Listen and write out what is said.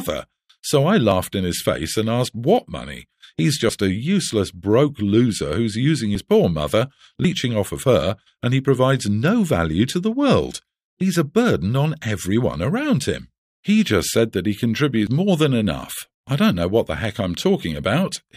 brother. So I laughed in his face and asked, What money? He's just a useless broke loser who's using his poor mother, leeching off of her, and he provides no value to the world. He's a burden on everyone around him. He just said that he contributes more than enough. I don't know what the heck I'm talking about.